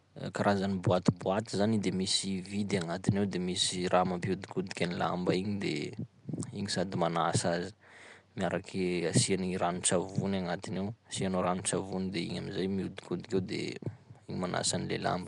karazany boatiboaty zany i de misy vide agnatiny ao, de misy raha mampihodinkodiky an'ny lamba igny, de igny sady manasa azy, miaraky asian'igny ranon-tsavony agnatiny ao, asianao ranon-tsavony de igny amizay mihodinkodiky eo de igny manasa an'le lamba.